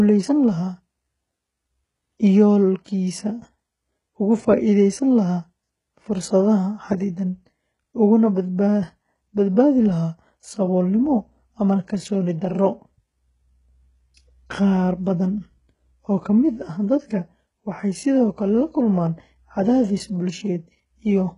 guuleysan lahaa yoolkiisa, uga faa’iideysan lahaa fursadaha xadidan, ugana badbaadi lahaa saboolnimo ama kalsooni darro. Qaar badan oo ka mid ah dadka waxay sidoo kale la kulmaan cadaadis bulsheed iyo